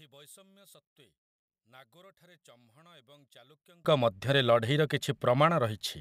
ଏହି ବୈଷମ୍ୟ ସତ୍ତ୍ୱେ, ନାଗୋରଠାରେ ଚହ୍ମଣ ଏବଂ ଚାଲୁକ୍ୟଙ୍କ ମଧ୍ୟରେ ଲଢ଼େଇର କିଛି ପ୍ରମାଣ ରହିଛି ।